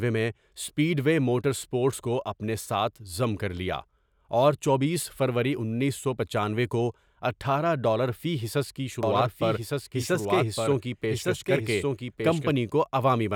میں Speedway motor sports کو اپنے ساتھ ضم کر لیا، اور چوبیس فروری انیسو پچانوے کو اٹھارہ ڈالر فی حصص کی شروعات پر حصص کے حصوں کی پیشکش کر کے کمپنی کو عوامی